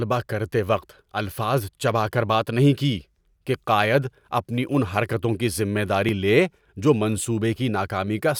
کرتے وقت الفاظ چبا کر بات نہیں کی کہ قائد اپنی ان حرکتوں کی ذمہ داری لے جو منصوبے کی ناکامی کا